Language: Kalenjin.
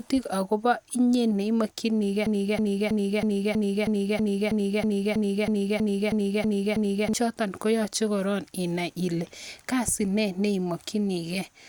agobo inye ne imokinige choton koyoche korong inai ile kasit nee ne imokinige.